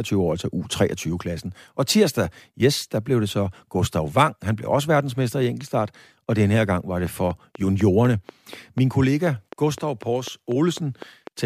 år, altså U23-klassen. Og tirsdag, yes, der blev det så Gustav Wang. Han blev også verdensmester i enkeltstart, og denne her gang var det for juniorerne. Min kollega Gustav Pors Olesen